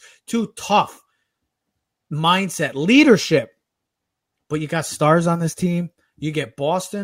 two tough mindset, leadership. But you got stars on this team. You get Boston,